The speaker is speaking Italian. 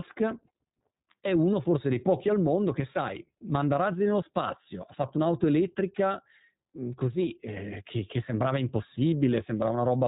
Musk è uno forse dei pochi al mondo che, sai, manda razzi nello spazio, ha fatto un'auto elettrica mm, così eh, che, che sembrava impossibile, sembrava una roba